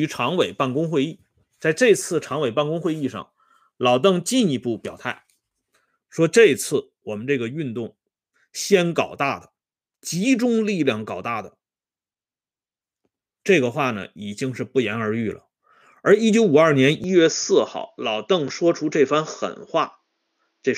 常委办公会议，在这次常委办公会议上，老邓进一步表态，说这次我们这个运动，先搞大的，集中力量搞大的，这个话呢已经是不言而喻了。而一九五二年一月四号，老邓说出这番狠话。这